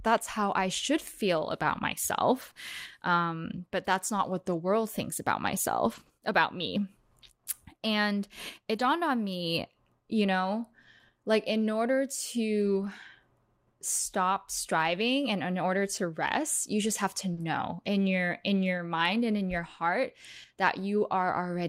that's how I should feel about myself. Um, but that's not what the world thinks about myself, about me. And it dawned on me, you know, like in order to stop striving and in order to rest you just have to know in your in your mind and in your heart that you are already